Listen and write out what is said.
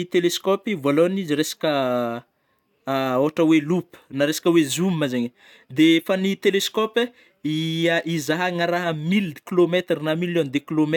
teleskaopy, vôlôhagny izy resaka a ôhatra oe lopy, na resaka oe zoom zegny, de fa ny teleskope ia izahagna rah milde kilometre na million de kilometre